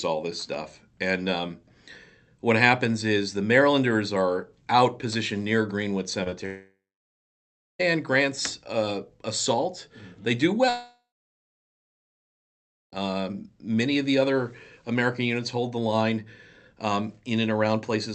all this stuff. And um, what happens is the Marylanders are out positioned near Greenwood Cemetery. withstand Grant's uh, assault. Mm-hmm. They do well. Um, many of the other American units hold the line um, in and around places